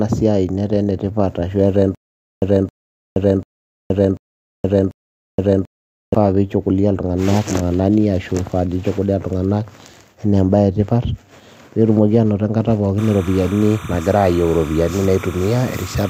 enasiai netaa enetipat ashu etaa entoki kifaa pi chukulia iltung'anak enaa ebae etipat, petumoki anoto enkata pookin iropiyiani, nagira ayieu iropiyiani naitumia, erishata